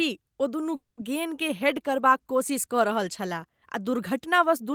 ओ दुनू गेन्दकेँ हेड करबाक कोशिश कऽ रहल छलाह आ दुर्घटनावश